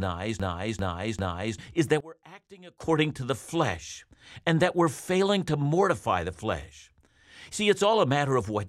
demonized. is that we're acting according to the flesh and that we're failing to mortify the flesh. See, it's all a matter of what